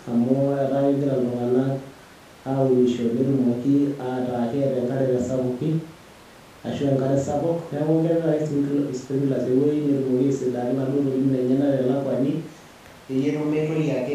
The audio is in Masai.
amu etaa kegira iltunganak aunisho netumoki ataa keeta enkare tesapuki ashua enkare sapuk. Niaku kepik ake springlers eweji netumoki aisiidaki inaduo tokiting enyenak telakwani peyie metoyu ake